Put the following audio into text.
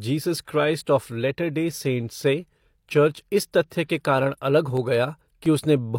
Jesus Christ of Latter Day Saints से church इस तथ्य के कारण अलग हो गया कि उसने